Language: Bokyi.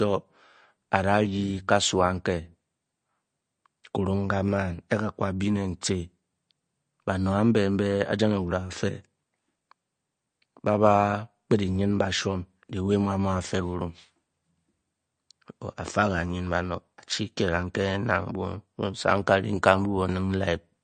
nto a'da ryi kasu a'ke ka'mau kirum a'ka bi ne nci bano a'be nbe a jang ewure afe ba da kpet enyn ba shwom the way mu a mu afe kirum a'fe kanyu bano a-chi kye kanke bo sang nkaringe nang